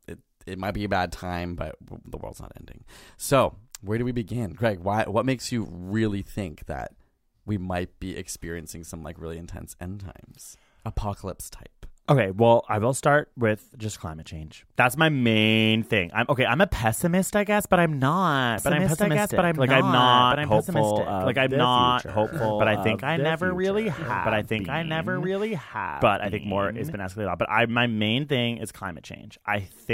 it it might be a bad time, but the world's not ending. So, where do we begin, Greg? Why? What makes you really think that we might be experiencing some like really intense end times, apocalypse type? Okay, well, I will start with just climate change. That's my main thing. I'm okay, I'm a pessimist, I guess, but I'm not, but I'm pessimistic. Like I'm not hopeful of the future, but I think I never really have been but I think more has been asked a lot. But I, my main thing is climate change. I think